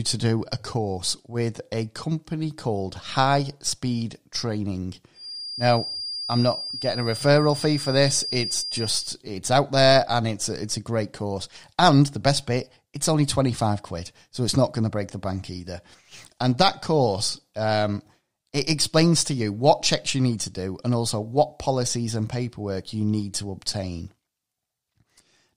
to do a course with a company called High Speed Training. Now, I'm not getting a referral fee for this. It's just it's out there and it's a, it's a great course. And the best bit it's only 25 quid, so it's not going to break the bank either. And that course, um, it explains to you what checks you need to do and also what policies and paperwork you need to obtain.